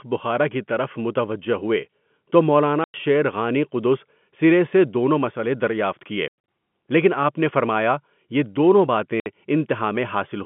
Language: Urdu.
بخارا کی طرف متوجہ ہوئے تو مولانا شیر غانی قدس سرہٗسے دونوں مسئلے دریافت کیے لیکن آپ نے فرمایا، یہ دونوں باتیں انتہا میں حاصل